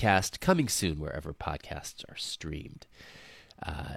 podcast, coming soon wherever podcasts are streamed. Uh,